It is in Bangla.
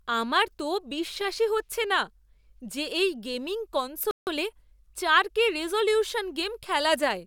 আমার তো বিশ্বাসই হচ্ছে না যে এই গেমিং কনসোলে চারকে রেজোলিউশন গেম খেলা যায়!